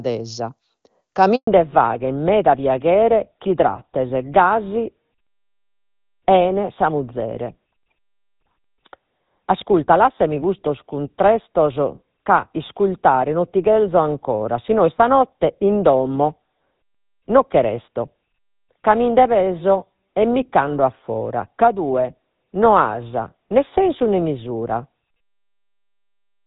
delicadesa ca minde faghet meda piaghere chi trattes gasi sa muzere. Asculta, lassami custos cuntrestos, ca iscultare no ti cherzo ancora, si no istanotte in domo no che resto ca minde peso e micche ando a fora, ca tue no as nè sensu nè mesura,